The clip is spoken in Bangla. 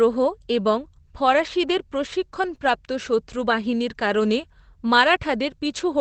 এবং ফরাসিদের প্রশিক্ষণপ্রাপ্ত শত্রু বাহিনীর কারণে মারাঠাদের পিছু